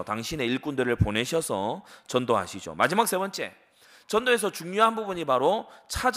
당신의 일꾼들을 보내셔서 전도하시죠. 마지막 세 번째 전도에서 중요한 부분이 바로